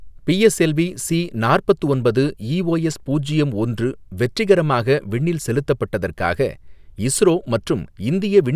PSLV C நாற்பத்து ஒன்பது EOS பூஜ்யம் ஒன்று வெற்றிகரமாக விண்ணில் செலுத்தப்பட்டதற்காக இஸ்ரோ மற்றும் இந்திய